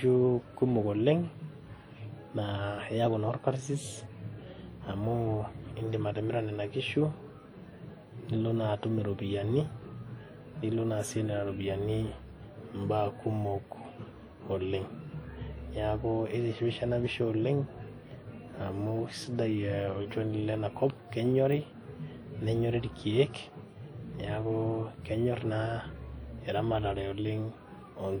kumok oleng naa iyaku naa orkarsis amu indim atimira nena kishu nilo naa atum iropiyiani nilo naa aasie nena ropiyiani imbaa kumok oleng niaku itishipisho ena pisha oleng amu isidai olchoni lenakop kenyori nenyori irkeek niaku kenyorr naa eramatare oleng